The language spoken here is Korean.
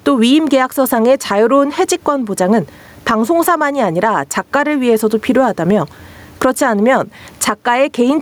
또 위임 계약서상의 자유로운 해지권 보장은 방송사만이 아니라 작가를 위해서도 필요하다며 그렇지 않으면 작가의 개인적인